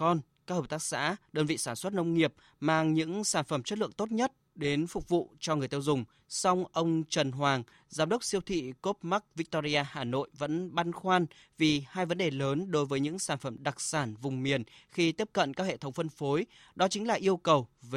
con, các hợp tác xã, đơn vị sản xuất nông nghiệp mang những sản phẩm chất lượng tốt nhất đến phục vụ cho người tiêu dùng, song ông Trần Hoàng, giám đốc siêu thị Cop Mart Victoria Hà Nội vẫn băn khoăn vì hai vấn đề lớn đối với những sản phẩm đặc sản vùng miền khi tiếp cận các hệ thống phân phối, đó chính là yêu cầu